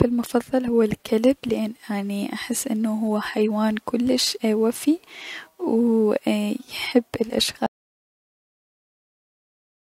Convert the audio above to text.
هو الكلب لأن احس انه هو كلش وفي و يحب الأشخاص